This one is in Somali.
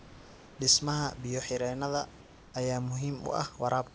Dhismaha biyo-xireennada ayaa muhiim u ah waraabka.